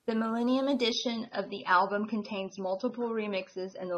The millennium edition of the album contains multiple remixes and the